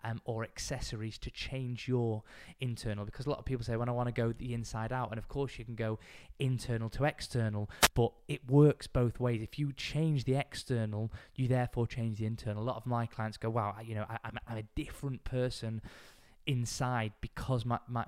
um, or accessories to change your internal? Because a lot of people say, "When well, I want to go the inside out," and of course you can go internal to external, but it works both ways. If you change the external, you therefore change the internal. A lot of my clients go, "Wow, you know, I, am a different person inside because my, my,